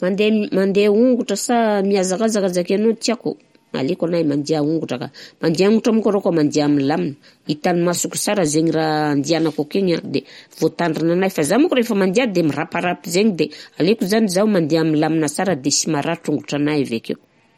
Mandeha mande hongotra sa mihazakazaka zakainao tiako, aleoko alôha mandia hongotra ka. Mandia hongotra monko rô ka mandia milamigny, hitan'ny masoko sara zaigny raha andianako akegny an de voatandrinanahy fa zaho monko rehefa mandià de miraparapy zaigny de aleoko zany zaho mandià milamina sara de sy maratra hongotranahy avekeo.